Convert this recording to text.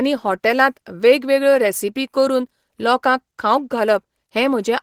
आनी हॉटेलांत वेगवेगळ्यो रेसिपी करून लोकांक खावंक घालप हें म्हजें